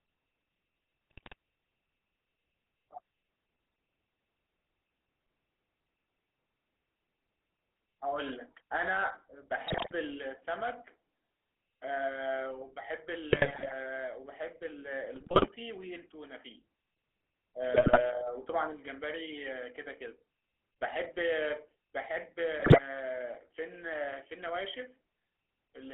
هقول لك أنا بحب السمك آه وبحب ال آه، وبحب ال- البلطي والتونة فيه آه وطبعا الجمبري آه، كده كده بحب بحب آه، فين آه، فين نواشف اللي